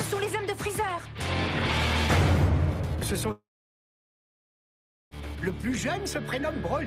ce sont les hommes de Freezer. Ce sont Le plus jeune se prénomme Broly